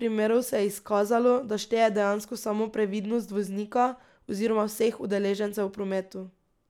primerov se je izkazalo, da šteje dejansko samo previdnost voznika oziroma vseh udeležencev v prometu.